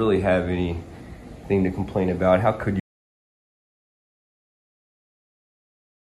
really have anything to complain about. How could you Kissimmee,